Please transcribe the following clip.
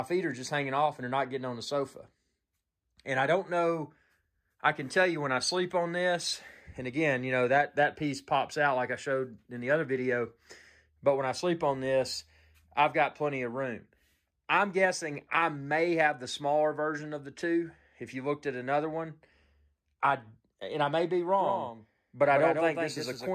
feet are just hanging off and they're not getting on the sofa. And I don't know, I can tell you when I sleep on this, and again, you know, that, that piece pops out like I showed in the other video. But when I sleep on this, I've got plenty of room. I'm guessing I may have the smaller version of the two. If you looked at another one, I and I may be wrong, but I don't think this is a